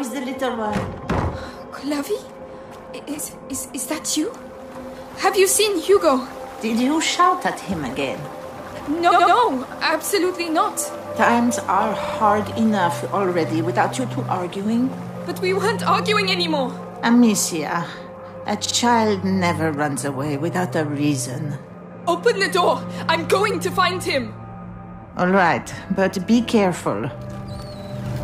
is the little one? Clavy? Is, is, is that you? Have you seen Hugo? Did you shout at him again? No, absolutely not. Times are hard enough already without you two arguing. But we weren't arguing anymore. Amicia, a child never runs away without a reason. Open the door! I'm going to find him! All right, but be careful.